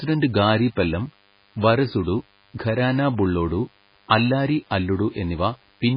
president Gari Pellam', 'Varasudu', 'Gharana Bullodu', 'Allari Alludu' എന്നിവ